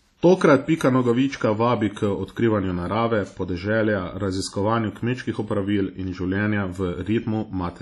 Tokrat Pika Nogavička vabi k odkrivanju narave, podeželja, raziskovanju kmečkih opravil in življenja v ritmu matere